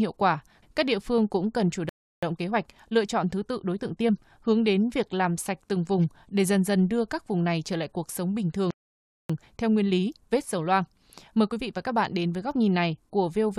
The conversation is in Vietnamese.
hiệu quả, các địa phương cũng cần chủ động kế hoạch, lựa chọn thứ tự đối tượng tiêm, hướng đến việc làm sạch từng vùng để dần dần đưa các vùng này trở lại cuộc sống bình thường theo nguyên lý vết dầu loang. Mời quý vị và các bạn đến với góc nhìn này của VOV